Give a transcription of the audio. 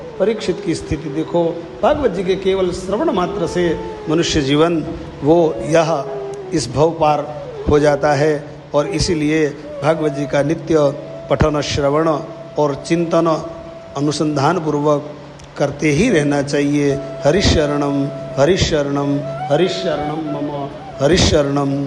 परीक्षित की स्थिति देखो भागवत जी के केवल श्रवण मात्र से मनुष्य जीवन वो यह इस भव पार हो जाता है और इसीलिए भागवत जी का नित्य पठन श्रवण और चिंतन अनुसंधान पूर्वक करते ही रहना चाहिए हरिशरणम हरिशरणम हरिशरणम मम हरिशरणम्